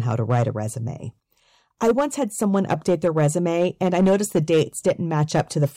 how to write a resume. I once had someone update their resume, and I noticed the dates didn't match up to the